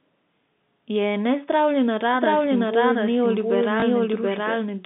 Je nezdravljena rana simbol neoliberalne družbe?